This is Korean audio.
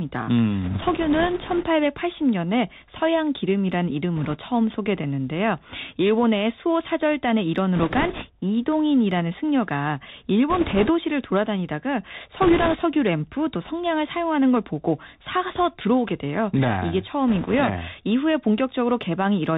음. 석유는 1880년에 서양 기름이란 이름으로 처음 소개됐는데요. 일본의 수호 사절단의 일원으로 간 이동인이라는 승려가 일본 대도시를 돌아다니다가 석유랑 석유 램프 또 성냥을 사용하는 걸 보고 사서 들어오게 돼요. 네. 이게 처음이고요. 네. 이후에 본격적으로 개방이